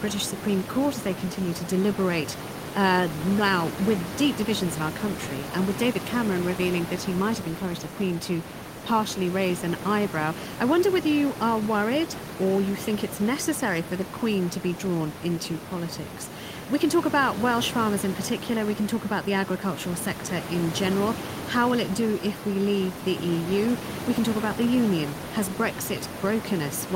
British Supreme Court as they continue to deliberate uh, now with deep divisions in our country, and with David Cameron revealing that he might have encouraged the Queen to partially raise an eyebrow. I wonder whether you are worried or you think it's necessary for the Queen to be drawn into politics. We can talk about Welsh farmers in particular, we can talk about the agricultural sector in general. How will it do if we leave the EU? We can talk about the Union. Has Brexit broken us